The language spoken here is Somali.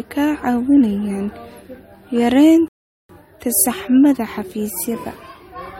kaa caawinayaan yaraynta saxmadda xafiisyada.